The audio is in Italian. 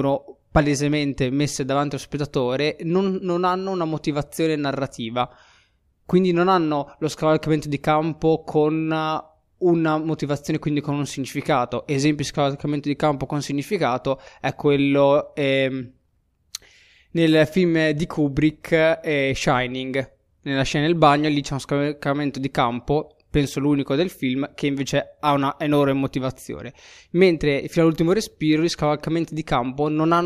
vengono palesemente messe davanti allo spettatore non, non hanno una motivazione narrativa. Quindi non hanno lo scavalcamento di campo con una motivazione quindi con un significato. Esempio di scavalcamento di campo con significato è quello eh, nel film di Kubrick eh, Shining nella scena del bagno, lì c'è uno scaricamento di campo, penso l'unico del film, che invece ha una enorme motivazione. Mentre fino all'ultimo respiro gli scavalcamenti di campo non hanno